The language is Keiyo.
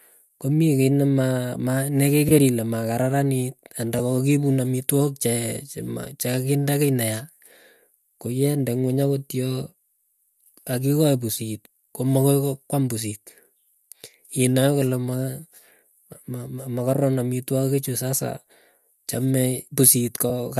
komii kiiy nema nekeker ile makararanit anda kokakipun amityok che chekakinde kiiy neya koyende ingweny akot yoo akikochi pusiit komagoi, kwaam pusit inae kole maa makararon amitwogii chuu sasa chame pusit ko